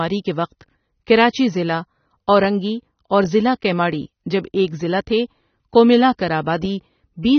شماری کے وقت، کراچی ضلع اورنگی اور ضلع کیماڑی جب ایک ضلع تھے کو ملا کر آبادی بیس